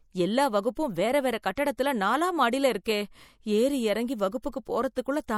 எல்லா வகுப்பும், வேற வேற கட்டடத்துல, நாலாம் மாடில இருக்கே... ஏறி எறங்கி வகுப்புக்கு போறதுக்குள்ள,